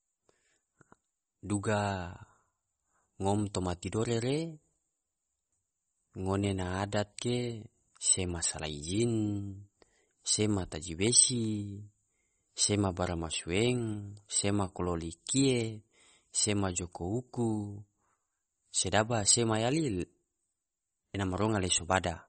duga ngom tomaa tidore re ngone na adat ge sema salai jin, sema taji besi, sema baramasueng, sema kololi kie, sema joko uku, sedaba sema yali ena maronga leso bada.